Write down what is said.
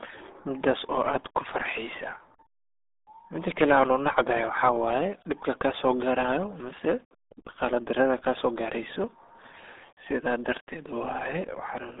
midas oo aad ku farhesa . Mida kale aan u decbahay maxa waye dib ka kaso garaya mise guldarada kaso gareyso sidhaa darted waye waana